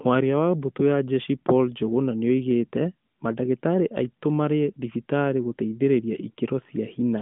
Mwaria wa mbũtũ ya njeshi Paul Njuguna nĩoigĩte "Mandagĩtarĩ aitũ marĩ thibitarĩ gũteithĩrĩria ikĩro cia hi-na-hi"